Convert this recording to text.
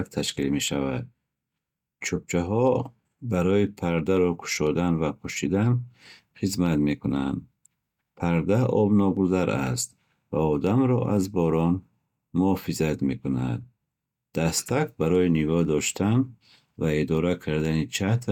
ташкил мешавад. Чӯбчаҳо барои пардаро кушодан ва пӯшидан хизмат мекунанд. Парда обногузар аст ва одамро аз борон муҳофизат мекунад. Дастак барои нигоҳ доштан ва идора кардани чатр